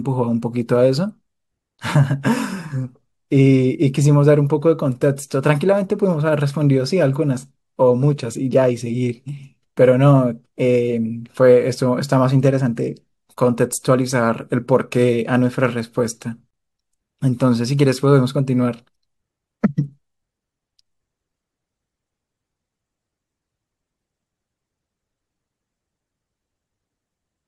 empujó un poquito a eso. Y, y quisimos dar un poco de contexto. Tranquilamente pudimos haber respondido sí, algunas o muchas y ya y seguir. Pero no, eh, fue esto, está más interesante contextualizar el porqué a nuestra respuesta. Entonces, si quieres, podemos continuar.